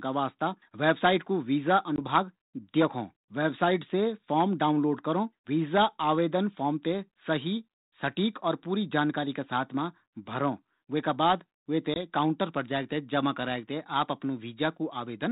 का वास्ता वेबसाइड कू वीजा अनुभाग देखों। वेबसाइड से फॉर्म डाउनलोड करों। फॉर्म थें सही, सटीक और पूरी जानकारी का साथ भरों। वेका बाद वी थें काउंटर पर जैक जमा करीक थें आप वीजा कू आवेदन